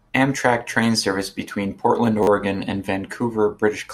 Amtrak train service between Portland, Oregon and Vancouver, British